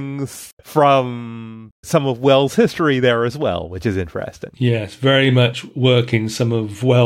things from some of Wells' history there as well, which is interesting. Yes, very much working some of